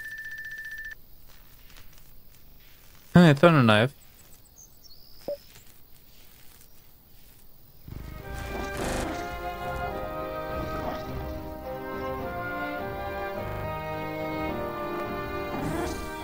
I found a knife.